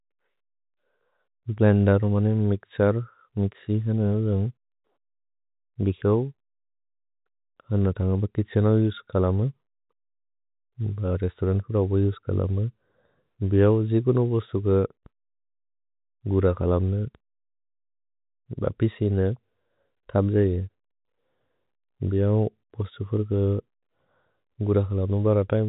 भे ग्रिन्देर् औ